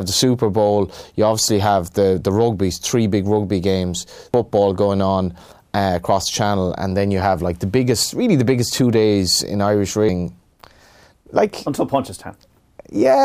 the Super Bowl. You obviously have the the rugby, three big rugby games. football going on. Uh, across the channel, and then you have like the biggest, really the biggest two days in Irish racing like until Punchestown. Yeah,